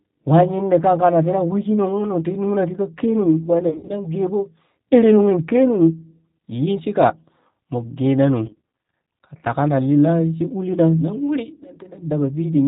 wa yimmi kang kana tina wishi nungkung nu ti nungna tika kenung, wa nan yinan geɓo ere nunghin keenung yin shika moo geena nu ka takana lila shi uli na, nan uri nan ti nan daba bii ti